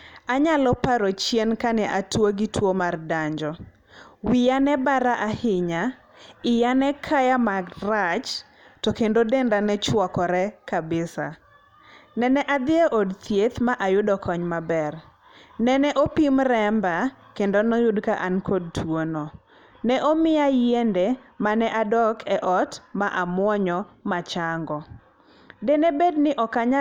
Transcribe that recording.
Anyalo paro chien ka ne atwo gi two mar danjo. Wiya ne bara ahinya, iya ne nekaya marach, to kendo denda ne chwakore kabisa. Nende adhiye od thieth, ma ayudo kony maber. Nene opim remba, kendo ne oyud ka an kod tuwo no. Nene omiya yiende mane adok e ot ma amwonyo, ma achango. Dine bed ni ok anyal